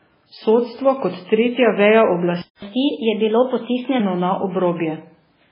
Sodstvo kot tretja veja oblasti je bilo potisnjeno na obrobje.